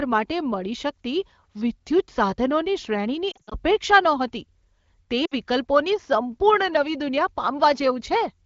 માટે મળી શકતી વિદ્યુત સાધનોની શ્રેણીની અપેક્ષા નહોતી તે વિકલ્પોની સંપૂર્ણ નવી દુનિયા પામવા જેવું છે!